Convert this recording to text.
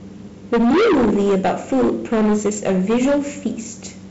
the new movie about food promises a visual feast